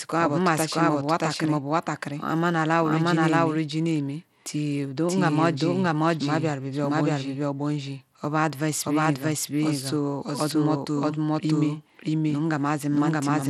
kpwo mu obu watakiri obu me- eme till du ngam fu ke ma biaru bia gbor nji obu advice be yegam so odu motu ime ngam izi